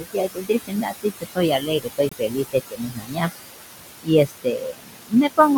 ti'yajku triste, nta't triste toy alegre toy feliz jejtzye't näjmayajpa y este me pongo